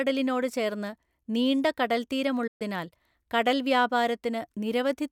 ഉൾക്കടലിനോട് ചേർന്ന് നീണ്ട കടൽത്തീരമുള്ളതിനാൽ കടൽ വ്യാപാരത്തിന് നിരവധി